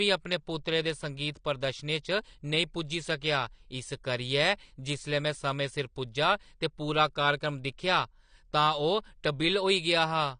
बी अपने पुत्तरै दे संगीत प्रदर्शनें च नेईं पुज्जी सकेआ, इस करियै जिसलै में समें सिर पुज्जा ते पूरा कार्यक्रम दिक्खेआ तां ओह् टबिल्ल होई गेआ हा।